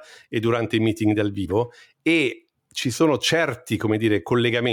e durante i meeting dal vivo e ci sono certi, come dire, collegamenti,